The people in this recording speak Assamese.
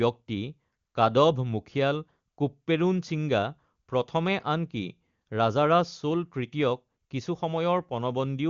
ব্যক্তি, কাদভ মুখিয়াল কোপ্পেৰুঞ্চিঙ্গা প্ৰথমে আনকি ৰাজাৰাজ চোল তৃতীয়ক কিছু সময়ৰ পণবন্দীও